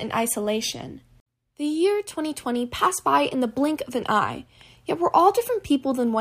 and isolation. The year 2020 passed by in the blink of an eye, yet we're all different people than when